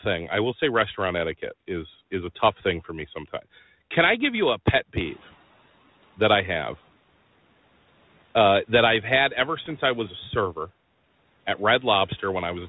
thing, I will say restaurant etiquette is is a tough thing for me sometimes. Can I give you a pet peeve that I have uh, that I've had ever since I was a server at Red Lobster when I was a